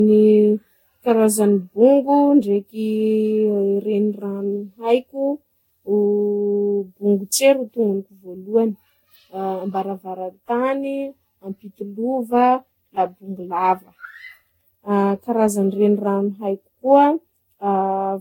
Karazagny karazagny bongo ndreky renirano haiko: bongo tsie ro tononiko vôlohany, Ambaravaratany, Ampitolova, da Bongolava; karazagny renirano haiko koa: